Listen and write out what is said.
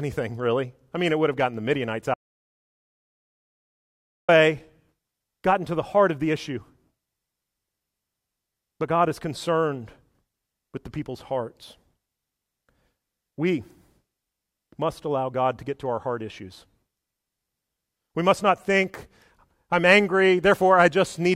anything, really. I mean, it would have gotten the Midianites out way gotten to the heart of the issue. But God is concerned with the people's hearts. We must allow God to get to our heart issues. We must not think, I'm angry, therefore I just need